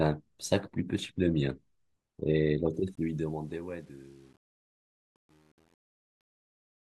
un sac plus petit que le mien. Et l'hôtesse lui demandait, ouais, de, de le mettre sur, euh,